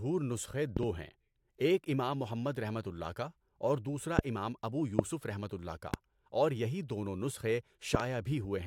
نسخے دو ہیں، ایک امام محمدؒ کا اور دوسرا امام ابو یوسفؒ کا اور یہی دونوں نسخے شائع بھی ہوئے